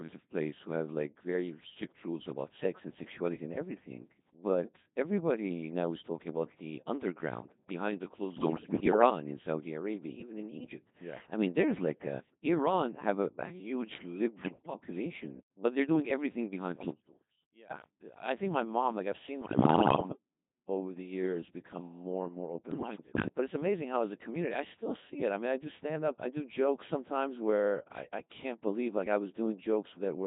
place who have like very strict rules about sex and sexuality and everything. But everybody now is talking about the underground, behind the closed doors in Iran, in Saudi Arabia, even in Egypt. Yeah. I mean, there's like a Iran have a, a huge liberal population, but they're doing everything behind closed Yeah. I think my mom, like I've seen my mom over the years become more and more open minded. But it's amazing how, as a community, I still see it. I mean, I do stand up, I do jokes sometimes where I, I can't believe, like, I was doing jokes that were